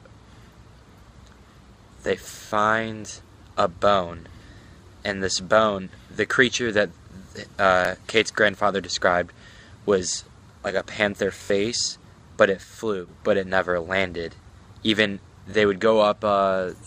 they find a bone, and this bone, the creature that uh, Kate's grandfather described, was like a panther face, but it flew, but it never landed. Even they would go up uh,